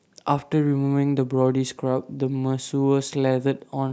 after removing the body scrub the masseur slathered on A